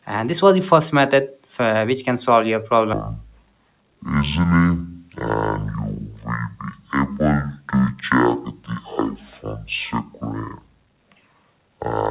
and this was the first method which can solve your problem easily and you will be able to check the iphone screen and